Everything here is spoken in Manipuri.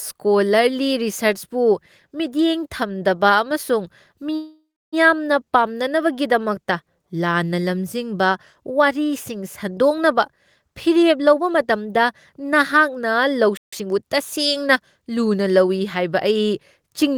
ꯁ꯭ꯀꯣꯂꯔꯂꯤ ꯔꯤꯁꯔꯆꯄꯨ ꯃꯤꯠꯌꯦꯡ ꯊꯝꯗꯕ ꯑꯃꯁꯨꯡ ꯃꯤꯌꯥꯝꯅ ꯄꯥꯝꯅꯅꯕꯒꯤꯗꯃꯛꯇ ꯂꯥꯟꯅ ꯂꯝꯖꯤꯡꯕ ꯋꯥꯔꯤꯁꯤꯡ ꯁꯟꯗꯣꯛꯅꯕ ꯐꯤꯔꯦꯞ ꯂꯧꯕ ꯃꯇꯝꯗ ꯅꯍꯥꯛꯅ ꯂꯧꯁꯤꯡꯕꯨ ꯇꯁꯦꯡꯅ ꯂꯨꯅ ꯂꯧꯏ ꯍꯥꯏꯕ ꯑꯩ